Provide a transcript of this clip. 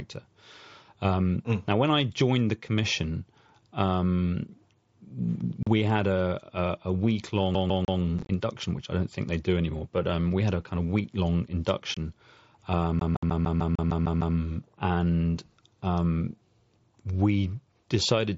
Um, mm. Now, when I joined the commission, um, we had a, a, a week long induction, which I don't think they do anymore. But um, we had a kind of week long induction, um, and um, we decided